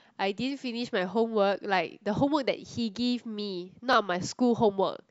I didn't finish my homework like the homework that he give me not my school homework